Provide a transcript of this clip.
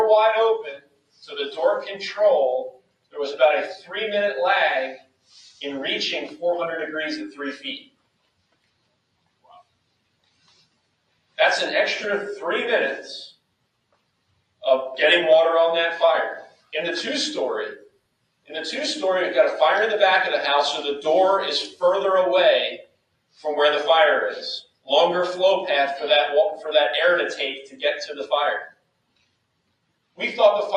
wide open to the door control, there was about a three minute lag in reaching 400 degrees at 3 feet. That's an extra three minutes of getting water on that fire. In the two story, in the two story, we've got a fire in the back of the house, so the door is further away from where the fire is. Longer flow path for that, for that air to take to get to the fire. We thought the